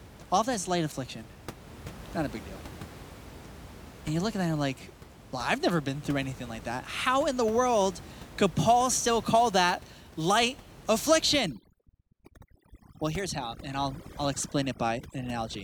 All that is light affliction. Not a big deal. And you look at that and you're like, well, I've never been through anything like that. How in the world could Paul still call that light affliction? Well, here's how, and I'll, I'll explain it by an analogy.